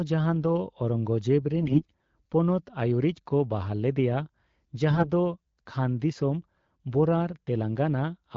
ᱥᱟᱦᱡᱟᱦᱟᱱ ᱫᱚ ᱳᱨᱚᱸᱜᱚᱡᱮᱵ ᱨᱮᱱᱤᱡ ᱯᱚᱱᱚᱛ ᱟᱹᱭᱩᱨᱤᱡ ᱠᱚ ᱵᱟᱦᱟᱞ ᱞᱮᱫᱮᱭᱟ, ᱡᱟᱦᱟᱸᱫᱚ ᱠᱷᱟᱱᱫᱤᱥᱚᱢ, ᱵᱚᱨᱟᱨ, ᱛᱮᱞᱚᱝᱜᱟᱱᱟ